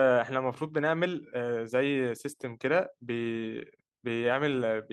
آه، احنا المفروض بنعمل آه، زي سيستم كده بي بيعمل آه،